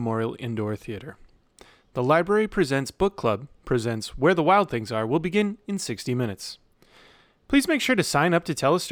Memorial Indoor Theater. The Library Presents Book Club presents Where the Wild Things Are will begin in 60 minutes. Please make sure to sign up to tell a